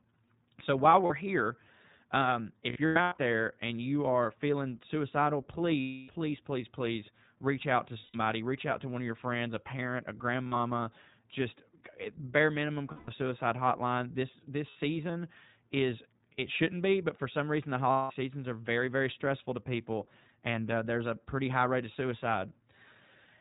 so while we're here, um, if you're out there and you are feeling suicidal, please, please, please, please reach out to somebody. Reach out to one of your friends, a parent, a grandmama. Just bare minimum, call suicide hotline. This this season is it shouldn't be, but for some reason the holiday seasons are very very stressful to people, and uh, there's a pretty high rate of suicide.